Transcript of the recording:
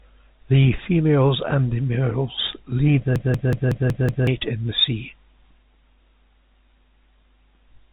The females and the males leave the mate in the sea.